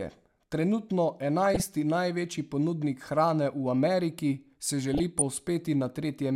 trenutno enajsti največji ponudnik hrane v Ameriki, se želi povzpeti na tretje